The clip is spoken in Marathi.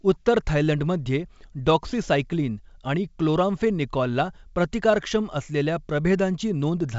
उत्तर थायलंडमध्ये डॉक्सीसाइक्लिन आणि क्लोराम्फेनिकॉलला प्रतिकारक्षम असलेल्या प्रभेदांची नोंद